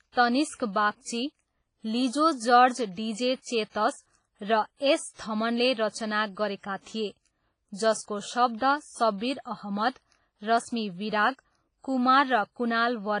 Tanishk Bagchi, Lijo George DJ Chetas र S थमनले रचना गरेका थिए, जसको शब्द सब्बिर अहमद, रश्मि विराग, कुमार र कुनाल